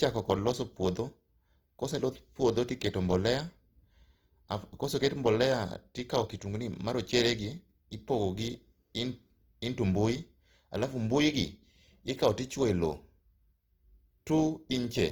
ichako kod loso puodho, koselos puodho tiketo mbolea. Koseket mbolea tikao kitungu ni ma rochere gi, ipogo gi into mbui alafu mbui gi ikao tichoyo e loo two inches